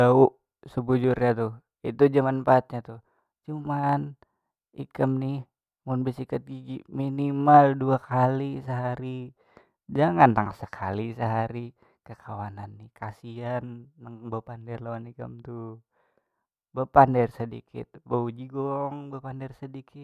bebau sebujurnya tuh itu ja manfaatnya tuh cuman ikam nih mun besikat gigi minimal dua kali sehari jangan nang sekali sehari kekawanan nih kasian nang bepander lawan ikam tu bepander sedikit bau jigong bepander sedikit